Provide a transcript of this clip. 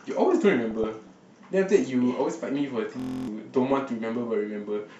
you always don't remember then after that you always fight me for the things you don't want to remember but remember